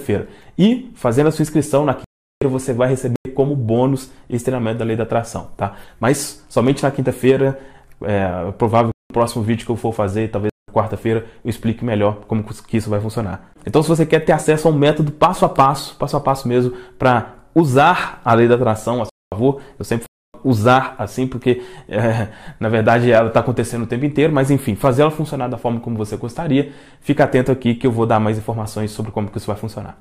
E fazendo a sua inscrição na quinta-feira, você vai receber como bônus esse treinamento da lei da atração, tá? Mas somente na quinta-feira, é, é provável próximo vídeo que eu for fazer, talvez quarta-feira, eu explique melhor como que isso vai funcionar. Então, se você quer ter acesso a um método passo a passo, passo a passo mesmo, para usar a lei da atração a seu favor. Eu sempre usar assim, porque é, na verdade ela está acontecendo o tempo inteiro, mas enfim, fazer ela funcionar da forma como você gostaria. Fica atento aqui que eu vou dar mais informações sobre como que isso vai funcionar,